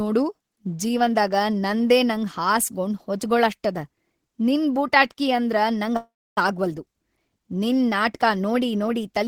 ನೋಡು ಜೀವನ್ದಾಗ ನಂದೇ ನಂಗ್ ಹಾಸ್ಗೊಂಡ್‌ ಹೊಚಗೊಳಷ್ಟದ.. ನಿನ್‌ ಬೂಟಾಟ್ಕಿ ಅಂದ್ರ ನಂಗ್‌ ಆಗ್ವಲ್ದು. ನಿನ್‌ ನಾಟ್ಕಾ ನೋಡಿ ನೋಡಿ ತಲಿ